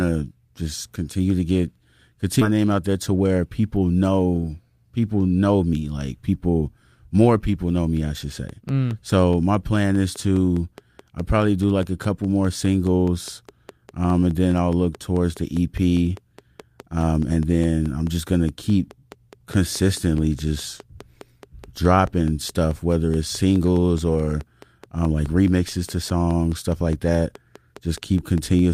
to just continue to get continue my name out there to where people know people know me, like people more people know me, I should say. Mm. So my plan is to I probably do like a couple more singles, um, and then I'll look towards the EP, um, and then I'm just gonna keep consistently just dropping stuff, whether it's singles or um, like remixes to songs, stuff like that. Just keep continuously